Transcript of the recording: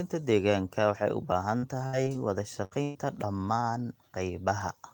deegaanku waxay u baahan tahay wada shaqaynta dhammaan qaybaha